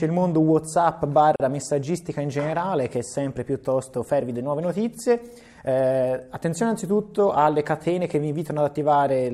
il mondo WhatsApp barra messaggistica in generale, che è sempre piuttosto fervido di nuove notizie, eh, attenzione anzitutto alle catene che vi invitano ad attivare